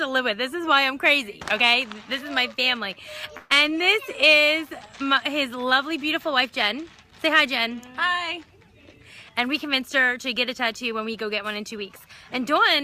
to live with. This is why I'm crazy, okay? This is my family. And this is my, his lovely, beautiful wife, Jen. Say hi, Jen. Hi. And we convinced her to get a tattoo when we go get one in two weeks. And Dawn